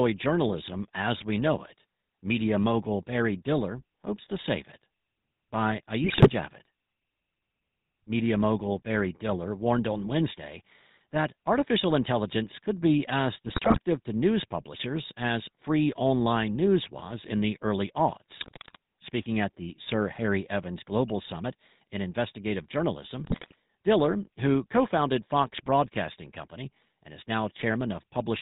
journalism as we know it. Media mogul Barry Diller hopes to save it. By Ayesha Javid. Media mogul Barry Diller warned on Wednesday that artificial intelligence could be as destructive to news publishers as free online news was in the early aughts. Speaking at the Sir Harry Evans Global Summit in Investigative Journalism, Diller, who co founded Fox Broadcasting Company and is now chairman of publishing